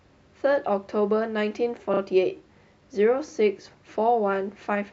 third October ninety forty eight zero six four one five